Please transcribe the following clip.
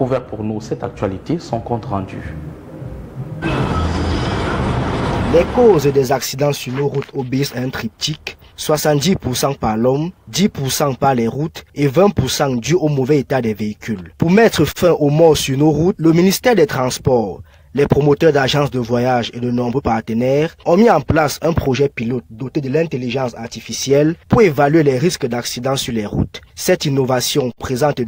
couvert pour nous cette actualité, son compte rendu. Les causes des accidents sur nos routes obéissent à un triptyque 70% par l'homme, 10% par les routes et 20% dû au mauvais état des véhicules. Pour mettre fin aux morts sur nos routes, le ministère des Transports, les promoteurs d'agences de voyage et de nombreux partenaires ont mis en place un projet pilote doté de l'intelligence artificielle pour évaluer les risques d'accidents sur les routes. Cette innovation présente